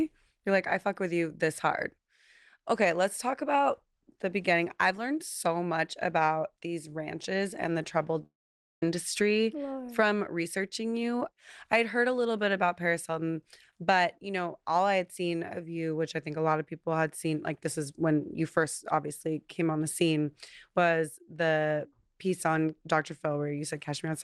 You're like, I fuck with you this hard. Okay, let's talk about the beginning. I've learned so much about these ranches and the troubled industry Lord. from researching you. I'd heard a little bit about Paris Hilton, but you know, all I had seen of you, which I think a lot of people had seen, like this is when you first obviously came on the scene, was the piece on Dr. Phil where you said Catch Me